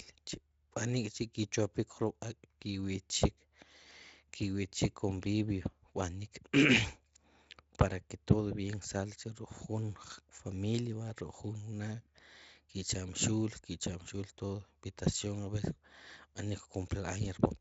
chi', kb'anik k'chi' ki' chopik rjub' ak' ki' wi'txik, k'iwitxin, convivio kb'anik para que todo bien sale ruk' jun familia, ruk' jun ne ki' chamb'xul todo invitación, k'o veces cumpleaños r